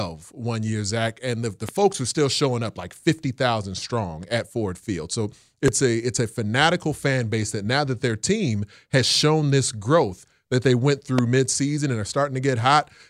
12 one year, Zach, and the, the folks were still showing up like 50,000 strong at Ford Field. So it's a it's a fanatical fan base that now that their team has shown this growth that they went through midseason and are starting to get hot,